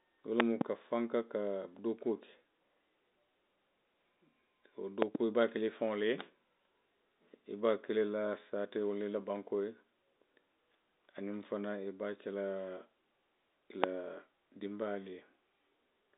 wo lemu ka fanka ka dookuo ke. Wo dookuo i be a ke la i faŋo le ye, i be a ke la i la saatee ye walla i la bankoo ye. Aniŋ fanaŋ i be a ke la i la dinbaayaalu ye.